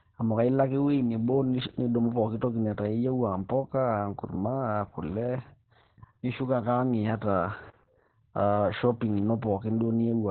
amu kailo ake ewueji nebo nidumu pokitoki netaa iyieu aa mpuka aa enkurma aa kule nishuko ake ang iyata shopping ino pookin duo niyewuo